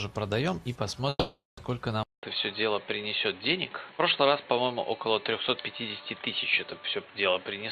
продаем и посмотрим, сколько нам это все дело принесет денег. В прошлый раз, по-моему, около 350 тысяч это все дело принесло,